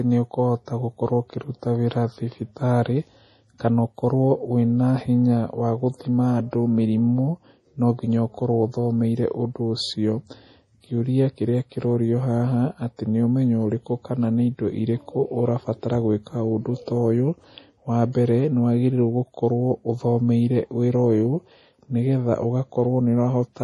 nĩ ũkũhota gũkorwo ũkĩruta wĩra thibitarĩ kana ũkorwo wĩna hinya wa gũthima andũ mĩrimũ, nonginya ũkorwo ũthomeire ũndũ ũcio. Kĩũria kĩrĩa kĩrorio haha atĩ nĩ ũmenyo ũrĩku kana nĩ indo irĩkũ ũrabatara gwĩka ũndũ ta ũyũ, wa mbere nĩ ũrabatara gũkorwo ũthomeire wĩra ũyũ nĩgetha ũgakorwo nĩ ũrahota